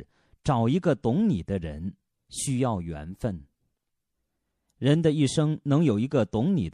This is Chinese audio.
《找一个懂你的人需要缘分》。人的一生能有一个懂你的